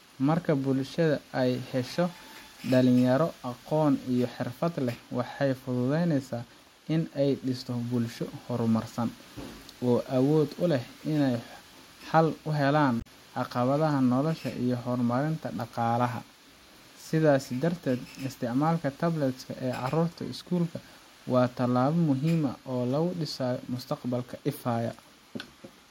Marka bulshada ay hesho dhalinyaro aqoon iyo xirfad leh, waxay fududeyneysaa in la dhiso bulsho horumarsan, oo awood u leh inay xal u helaan caqabadaha nolosha iyo horumarinta dhaqaalaha. Sidaas darteed, isticmaalka tablets ka ee carruurta iskuulka waa tallaabo muhiim ah oo lagu dhisayo mustaqbal ifaya.